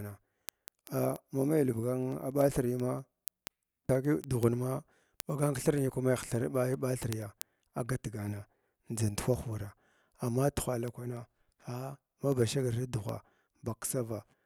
a mamai albuga uhm bathirna takiya dughn ma ɓagan thirni mai thir mai ba thirya a gatgana ndʒa ndukwah wuraa amma tihala kwana a ma ba shagr ndghwa ba ksavag